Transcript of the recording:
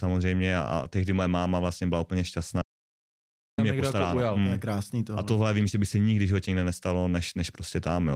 samozřejmě a, a tehdy moje máma vlastně byla úplně šťastná, mě jako postaráno. Ujal, mm. krásný to. A tohle vím, že by se nikdy životě někde nestalo, než, než prostě tam, jo.